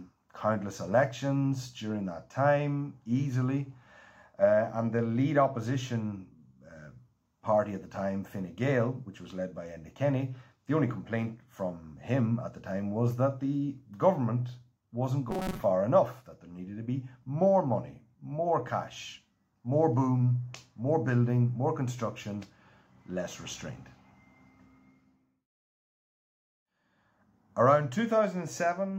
countless elections during that time easily. Uh, and the lead opposition uh, party at the time, Fine Gael, which was led by Enda Kenny, the only complaint from him at the time was that the government wasn't going far enough, that there needed to be more money, more cash more boom, more building, more construction, less restraint. Around 2007,